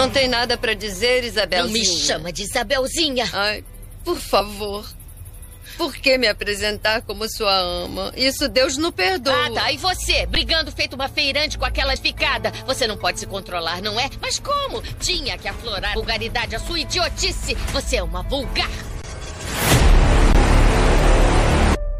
Não tem nada para dizer, Isabelzinha. Não me chama de Isabelzinha. Ai, por favor. Por que me apresentar como sua ama? Isso Deus não perdoa. Ah, tá. E você, brigando feito uma feirante com aquela desclassificada? Você não pode se controlar, não é? Mas como? Tinha que aflorar vulgaridade, a sua idiotice. Você é uma vulgar.